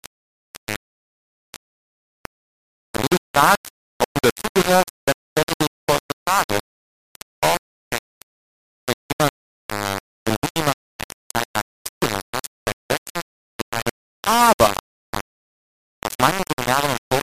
Umständen Recht geben wollen. Wenn du dich fragst, ob du dazugehörst, dann stelle dir die folgende Frage. Wie oft fängst du, wenn jemand, äh, wenn du jemandem eine Zeit lang zugehört hast, deine Sätze mit einem Aber an? Aus meinen Seminaren und